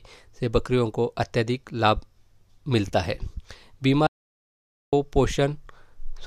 से बकरियों को अत्यधिक लाभ मिलता है बीमार को पोषण